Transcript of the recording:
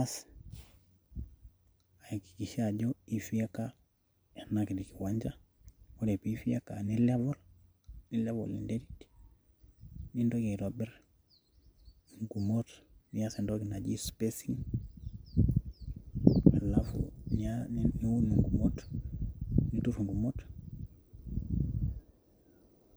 ayakikisha ajo aifieka ena kiwancha, ore pee ifieka ni leve l ,ni level tenterit. nintoki aitobir ing'umot nias entoki naji spacing, alafu niun ing'umot